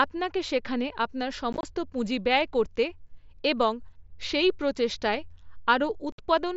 আপনাকে সেখানে আপনার সমস্ত পুঁজি ব্যয় করতে এবং সেই প্রচেষ্টায় আরও উৎপাদনশীল